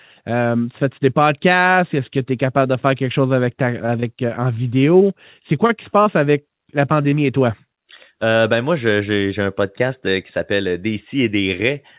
Euh, tu fais des podcasts? Est-ce que tu es capable de faire quelque chose avec, avec euh, en vidéo? C'est quoi qui se passe avec la pandémie et toi? Euh, ben moi, j'ai un podcast qui s'appelle Des si et des raies.